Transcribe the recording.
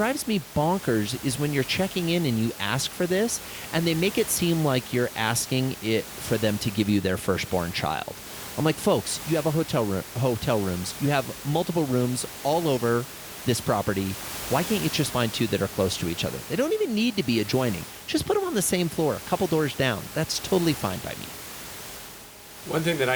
drives me bonkers is when you're checking in and you ask for this, and they make it seem like you're asking it for them to give you their firstborn child. I'm like, folks, you have a hotel room, hotel rooms, you have multiple rooms all over this property. Why can't you just find two that are close to each other? They don't even need to be adjoining. Just put them on the same floor, a couple doors down. That's totally fine by me. One thing that I